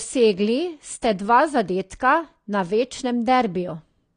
Dosegli ste dva zadetka na večnem derbiju.